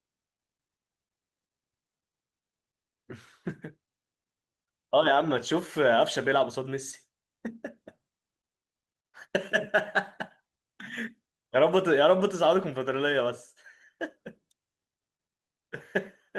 اه يا عم تشوف قفشه بيلعب قصاد ميسي يا رب ت... يا رب تصعدوا الكونفدراليه بس